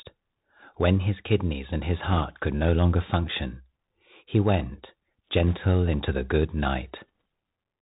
when his kidneys and his heart could no longer function, he went, gentle, into the good night.